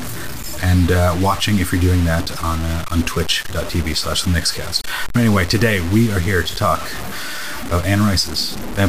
and uh, watching if you're doing that on uh, on twitch.tv slash the Nixcast. But anyway, today we are here to talk about Anne Rice's